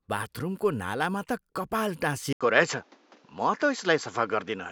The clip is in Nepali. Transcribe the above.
बाथरुमको नालामा त कपाल टाँसिएको रहेछ। म त यसलाई सफा गर्दिनँ है।